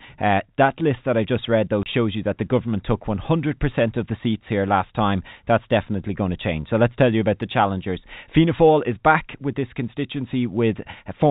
Uh, that list that I just read, though, shows you that the government took 100% of the seats here last time. That's definitely going to change. So let's tell you about the challengers. Fianna Fáil is back back with this constituency with former